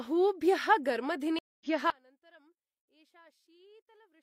बहूभ्यः घर्मदिनेभ्यः शीतलवृष्टिः